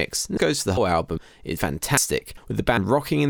mix, and goes for the whole album, is fantastic, with the band rocking in